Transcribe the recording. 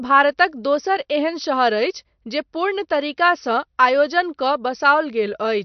भारतक दोसर एहन शहर अछि जे पूर्ण तरिकासँ आयोजन कऽ बसाओल गेल अछि।